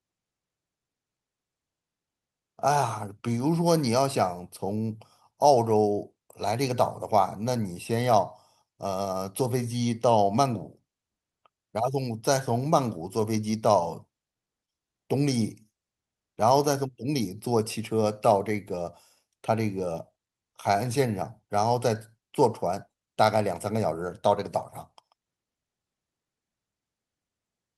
哎呀，比如说你要想从澳洲来这个岛的话，那你先要呃坐飞机到曼谷，然后从再从曼谷坐飞机到然后再从崇礼坐汽车到这个它这个海岸线上，然后再坐船，大概两三个小时到这个岛上。